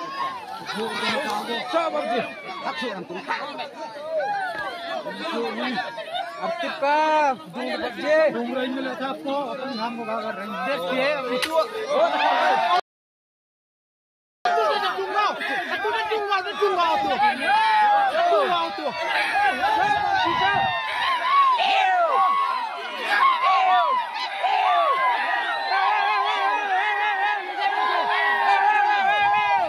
সব আপনি আছো আন্তু अब टिप्पा बच्चे डूंगराई में लेता आपको अपन नाम को भाग रहे हैं देखिए तू और तू तो चुंगा तू तो चुंगा तू चुंगा तू tu.